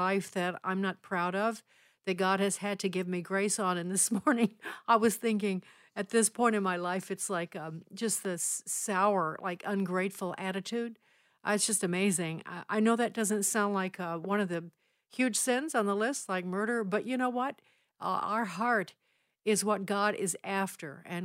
life that I'm not proud of that God has had to give me grace on. And this morning, I was thinking at this point in my life, it's like um, just this sour, like ungrateful attitude. Uh, it's just amazing. I, I, know that doesn't sound like uh, one of the huge sins on the list, like murder, but you know what? Uh, our heart is what God is after. And